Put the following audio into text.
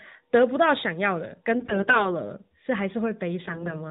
得不到想要的跟得到了，是还是会悲伤的吗？